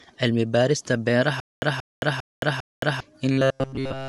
Cilmi-baarista beeraha in la kordhiyo